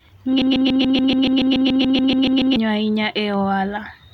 Ng'eyo konyo ahinya e ohala.